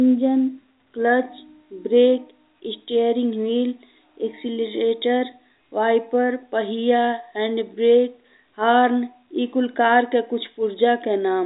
engine, clutch, brake, steering wheel, accelerator, wiper, पहिया, handbrake, horn इ कुल कार के कुछ पुर्जा के नाम